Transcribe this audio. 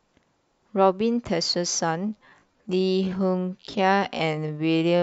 Robin Tessensohn Lim Hng Kiang and William